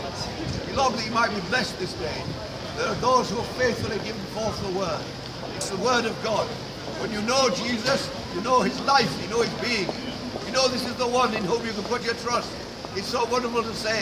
that you might be blessed this day. There are those who have faithfully given forth the word. It's the word of God. When you know Jesus, you know his life, you know his being. You know this is the one in whom you can put your trust. It's so wonderful to say,